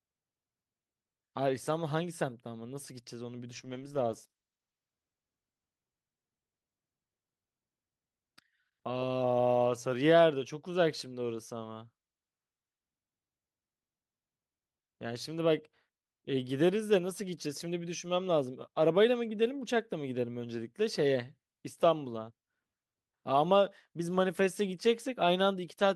Hayır İstanbul hangi semtte ama nasıl gideceğiz onu bir düşünmemiz lazım. Aa Sarıyer'de çok uzak şimdi orası ama. Yani şimdi bak e, gideriz de nasıl gideceğiz? Şimdi bir düşünmem lazım. Arabayla mı gidelim uçakla mı gidelim öncelikle şeye İstanbul'a. Aa, Ama biz manifeste gideceksek aynı anda iki tatil